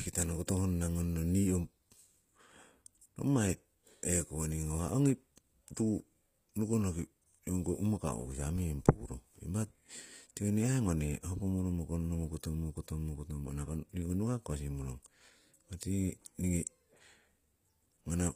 pehkitano koto honnakonnong, nii ong nommai hekowoning ngawah, ongi ruu nukonoki ongko ummoka u'kisa meng puurong. Impah tiko aii nii ngone hopumoromo konnomo kotomumo, kotomumo, kotomumo, niko nuka kikoh simurong, impah tingi nganah